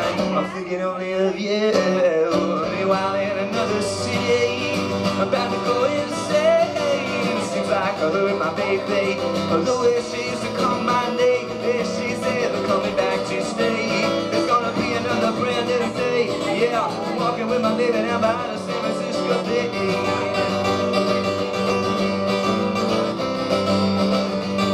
I'm thinking only of you. Meanwhile in another city, I'm about to go insane for her, my baby. Although if she's to come my day, if she's ever coming back to stay, there's gonna be another brand new day. Yeah, walking with my baby down by the San Francisco Bay.